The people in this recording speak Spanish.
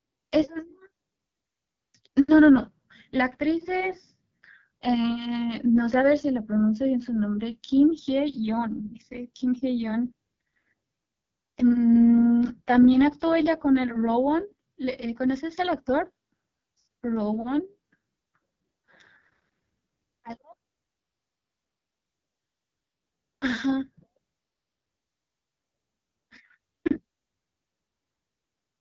es, no, no, no. La actriz es... Eh, no sé a ver si lo pronuncio bien su nombre, Kim Hye-yeon, dice Kim Hye-yeon. Mm, también actuó ella con el Rowan. Le- eh, ¿conoces al actor? Rowan. algo. Ajá.